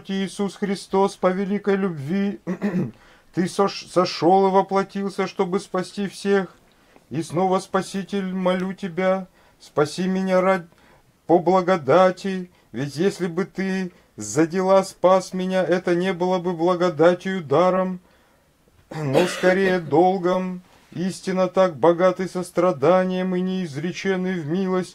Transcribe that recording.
Иисус Христос по великой любви, Ты сош сошел и воплотился, чтобы спасти всех, и снова, Спаситель, молю Тебя, спаси меня ради по благодати, ведь если бы Ты за дела спас меня, это не было бы благодатью даром, но скорее долгом. Истина так богаты состраданием и неизречены в милости,